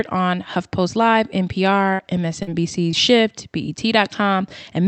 on HuffPost Live, NPR, MSNBC's Shift, BET.com, and